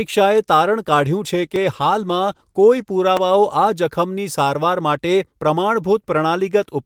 સમીક્ષાએ તારણ કાઢ્યું છે કે હાલમાં, કોઈ પુરાવાઓ આ જખમની સારવાર માટે પ્રમાણભૂત પ્રણાલીગત